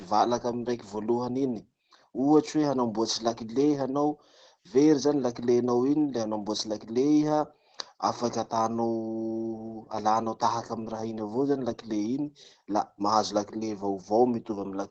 valaky amy raiky voalohany iny. Ohatsy hoe hanamboatsy lakile hanao, very zany lakilenao iny la hanamboatsy lakile iha, afaky atanao alanao tahaky amy raha iny avao zany lakile iny, la mahazo lakile vaovao mitovy amy